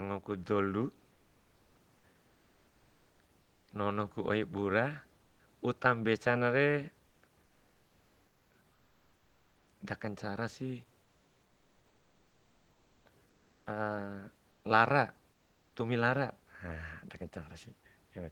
ncagoku dolu, nono ku oi bura, uta mbecanare dakancarasi lara, tumi lara da kancarasi.